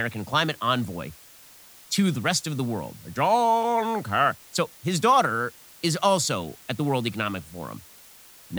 American climate envoy to the rest of the world. John Kerry. So, his daughter is also at the World Economic Forum.